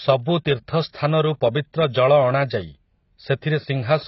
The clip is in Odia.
ସବୁ ତୀର୍ଥସ୍ଥାନରୁ ପବିତ୍ର ଜଳ ଅଣାଯାଇ, ସେଥିରେ ସିଂହାସନ